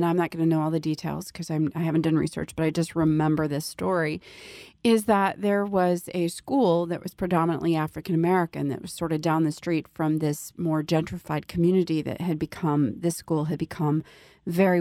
I'm not going to know all the details because I haven't done research, but I just remember this story, is that there was a school that was predominantly African American that was sort of down the street from this more gentrified community that had become, this school had become very